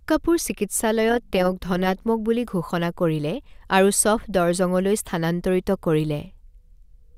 কাপুৰ চিকিৎসালয়ত তেওঁক ধনাত্মক বুলি ঘোষণা কৰিলে আৰু ছফদৰজঙলৈ স্থানান্তৰিত কৰিলে।